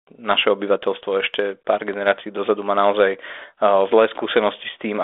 naše obyvateľstvo ešte pár generácií dozadu má naozaj eh, zlé skúsenosti s tým,